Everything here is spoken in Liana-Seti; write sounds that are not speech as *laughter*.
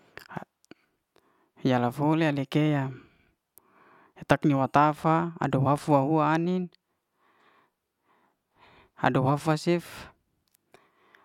*hesitation* yala fole alekea, he tak nyo watafa aduwaf wa'uan ai'nin ado ha fav cef